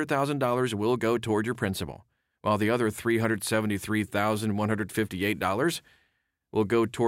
$400,000 will go toward your principal, while the other $373,158 will go toward